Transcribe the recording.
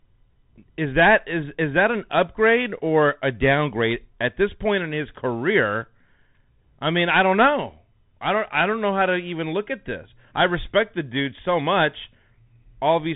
is that is is that an upgrade or a downgrade at this point in his career? I mean, I don't know. I don't I don't know how to even look at this. I respect the dude so much, obviously